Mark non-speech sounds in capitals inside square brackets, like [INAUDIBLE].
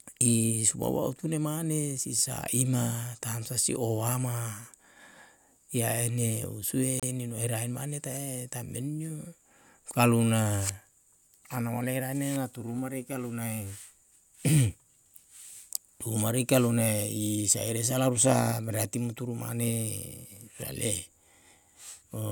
I subawa otune mane si sa'ima tansa si oama iae ne usue nino herae mane tae tam menio, kalu na anao ole rane na turu mare kalu nae [NOISE] humari kalu nae i sae resa la rusa berarti muturu mane sale. mo